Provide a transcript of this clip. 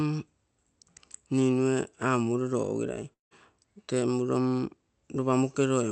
mm ninue amuro lo ougirai temuro mm lopa mukeroi-muro.